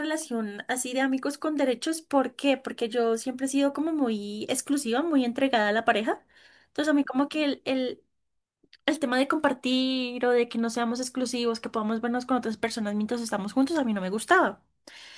relación así de amigos con derechos. ¿Por qué? Porque yo siempre he sido como muy exclusiva, muy entregada a la pareja. Entonces a mí como que el, el- el tema de compartir o de que no seamos exclusivos, que podamos vernos con otras personas mientras estamos juntos, a mí no me gustaba.